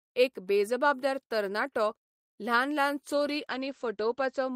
एक बेजबाबदार तरणाटो, ल्हान ल्हान चोरी आनी फटोवपाचो